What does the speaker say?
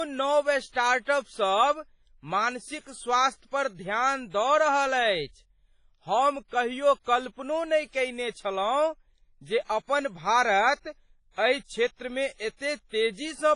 नव स्टार्टअप सभ मानसिक स्वास्थ्य पर ध्यान दऽ रहल अछि! हम कहियो कल्पनो नहि कयने छलहुँ जे अपन भारत एहि क्षेत्रमे एते तेजीसँ